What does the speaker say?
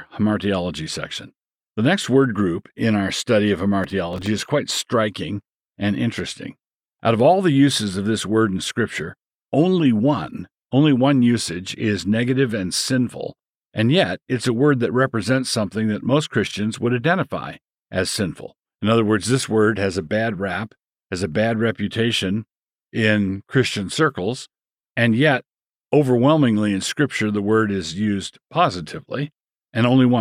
hamartiology section. The next word group in our study of hamartiology is quite striking and interesting. Out of all the uses of this word in Scripture, only one, only one usage is negative and sinful, and yet it's a word that represents something that most Christians would identify as sinful. In other words, this word has a bad rap, has a bad reputation in Christian circles, and yet overwhelmingly in Scripture, the word is used positively and only once